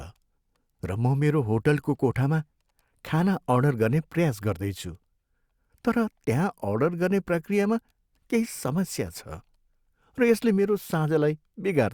र म मेरो होटलको कोठामा खाना अर्डर गर्ने प्रयास गर्दैछु, तर त्यहाँ अर्डर गर्ने प्रक्रियामा केही समस्या छ, र यसले मेरो साँझलाई बिगार्दैछ।